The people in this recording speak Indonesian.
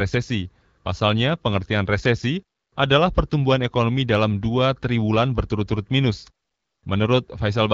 resesi. Pasalnya, pengertian resesi adalah pertumbuhan ekonomi dalam dua triwulan berturut-turut minus. Menurut Faisal